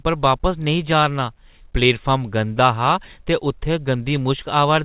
पर बापस नेईं जा'रना आं। प्लेटफार्म गंदा हा ते उत्थै गंदी मुश्क आवा'रदी